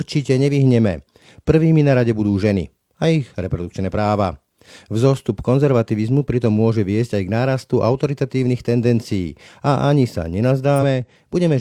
určite nevyhneme. Prvými na rade budú ženy a ich reprodukčné práva. Vzostup konzervativizmu pritom môže viesť aj k nárastu autoritatívnych tendencií a ani sa nenazdáme, budeme